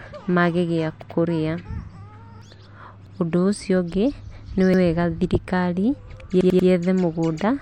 mage gĩa kũrĩa. Ũndũ ũcio ũngĩ, nĩ wega thirikari yethe mũgũnda